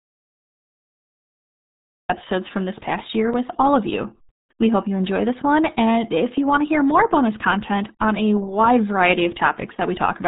and episodes from this past year with all of you. We hope you enjoy this one, and if you want to hear more bonus content on a wide variety of topics that we talk